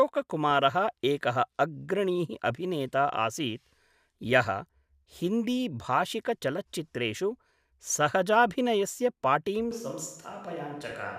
अशोककुमारः एकः अग्रणी: अभिनेता आसीत् यः हिन्दीभाषिकचलच्चित्रेषु सहजाभिनयस्य पाटीं संस्थापयाञ्चकार।